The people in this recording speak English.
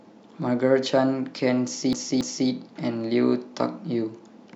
Margaret Chan Ken Seet and Lui Tuck Yew